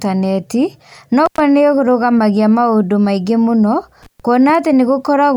intaneti, noguo nĩ ũrũgamagia maũndũ maingĩ mũno. Kũona atĩ nĩ gũkoragwo